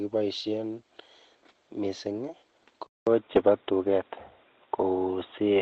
chekiboishen mising i ko cheboo tuket kou CAN,